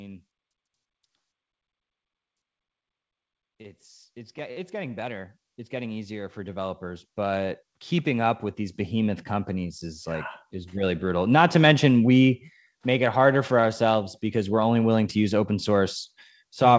mean it's it's get, it's getting better. It's getting easier for developers, but keeping up with these behemoth companies is like is really brutal. Not to mention we make it harder for ourselves because we're only willing to use open source